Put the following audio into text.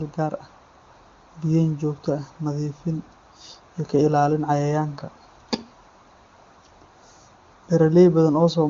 gaar ah, biyayn joogto ah, nadiifin, iyo ka ilaalin cayayaanka. Beeraley badan oo